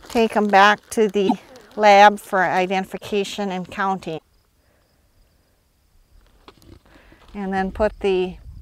Take them back to the lab for identification and counting. And then put the